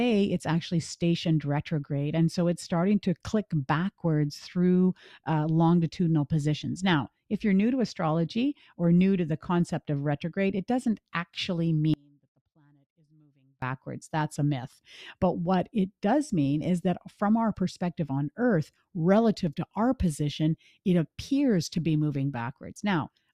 it's actually stationed retrograde. And so it's starting to click backwards through uh, longitudinal positions. Now, if you're new to astrology or new to the concept of retrograde, it doesn't actually mean backwards. That's a myth. But what it does mean is that from our perspective on Earth, relative to our position, it appears to be moving backwards. Now,